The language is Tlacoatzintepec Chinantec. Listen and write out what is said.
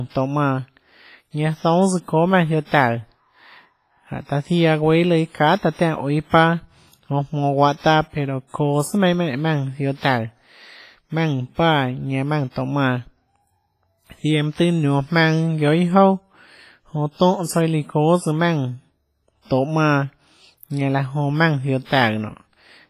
tohå manã ñanã zoúnâs çóâ maùnã ziohå taùå jánhå taã ziaã guéâ iâ lùã iâ çahà taã tiánã oå iâ paâ jonã jmonå guahã taâ pero sùà çoå tsùà meinhâ menè maùnã ziohå taùå maùnã páã ñanã maùnã ziohå taùå ziaã mønâ tøhê nionå jmaønâ iâ jouà jonã tónhã tsouã lùã çóâ tsouã maùnã tohå manã ñanã laã jonã maùnã ziohå taùå nonê